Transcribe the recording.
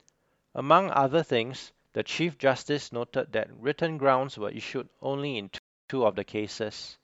among other things the Chief Justice noted that written grounds were issued only in two of the cases